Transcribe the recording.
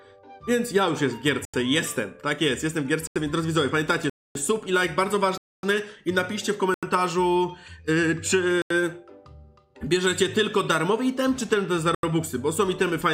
więc ja już jest w gierce, jestem. Tak jest, jestem w gierce, więc drodzy widzowie, pamiętajcie, sub i like bardzo ważny i napiszcie w komentarzu, yy, czy bierzecie tylko darmowy item, czy ten za zarobuksy. bo są itemy fajne